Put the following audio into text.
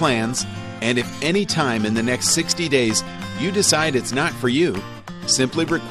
plans, and if any time in the next 60 days you decide it's not for you, simply request